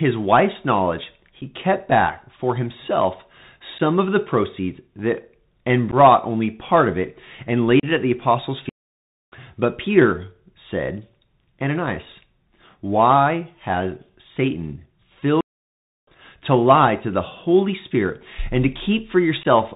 his wife's knowledge, he kept back for himself some of the proceeds that and brought only part of it and laid it at the apostles' feet. But Peter said, Ananias, why has Satan filled to lie to the Holy Spirit and to keep for yourself